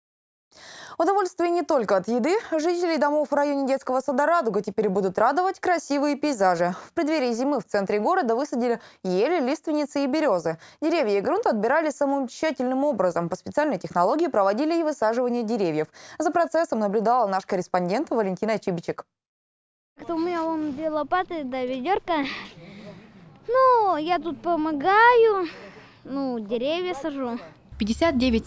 Удовольствие не только от еды. Жителей домов в районе детского сада «Радуга» теперь будут радовать красивые пейзажи. В преддверии зимы в центре города высадили ели, лиственницы и березы. Деревья и грунт отбирали самым тщательным образом. По специальной технологии проводили и высаживание деревьев. За процессом наблюдала наш корреспондент Валентина Чибичек. У меня вон две лопаты, да ведерко. Ну, я тут помогаю, ну, деревья сажу. 59